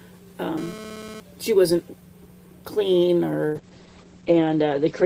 um, she wasn't clean or and uh, the